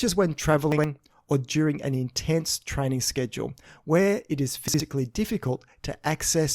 as when traveling, or during an intense training schedule where it is physically difficult to access,